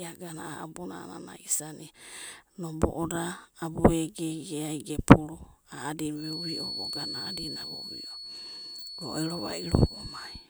aiaga buna a'anana aisania nobo'oda abu ege egenai ge puru, a'adinavovio vogana, a'adina vovio, vo ero vairo vo mai